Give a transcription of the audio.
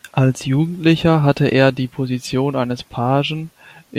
Als Jugendlicher hatte er die Position eines Pagen